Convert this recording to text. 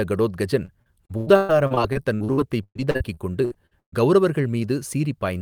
கடோத்கஜன், பூதாகாரமாக தன் உருவத்தை பெரிதாக்கிக் கொண்டு, கௌரவர்கள் மீது சீறி